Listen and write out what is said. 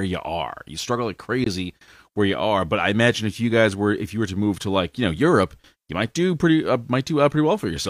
you are. You struggle like crazy where you are, but I imagine if you guys were if you were to move to like, you know, Europe, you might do pretty uh, might do uh, pretty well for